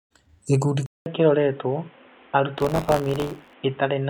Gĩkundi kĩrĩa kĩroretwo: Arutwo na famĩlĩ itarĩ